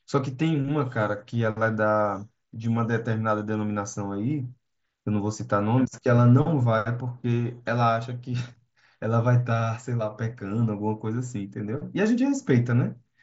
Só que tem uma, cara, que ela é da, de uma determinada denominação aí, eu não vou citar nomes, que ela não vai porque ela acha que ela vai estar, sei lá, pecando, alguma coisa assim, entendeu? E a gente respeita, né?